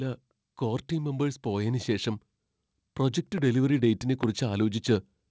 core team members പോയേന് ശേഷം project delivery ഡേറ്റിനെക്കുറിച്ച് ആലോചിച്ച്